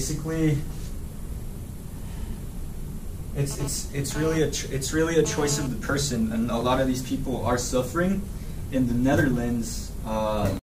basically, it's it's it's really a it's really a choice of the person, and a lot of these people are suffering in the Netherlands, uh,